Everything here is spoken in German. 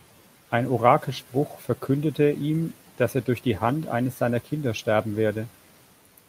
Ein Orakelspruch verkündete ihm, dass er durch die Hand eines seiner Kinder sterben werde.